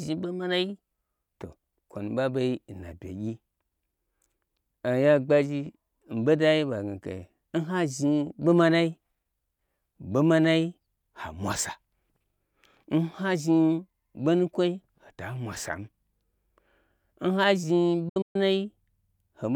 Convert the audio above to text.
ɓo manai to kwonu ɓa beyi nna bye gyi oya gbagi n ɓo dai bagnige nha zhni ɓo manai, ɓo manai ha mwasa, n ha zhni ɓo nukwoi hoba mwa sam, n ha zhni ɓo manai ho